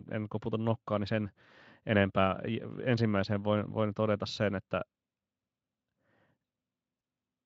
en koputa nokkaa, niin sen enempää. Ensimmäiseen voin, voin todeta sen, että,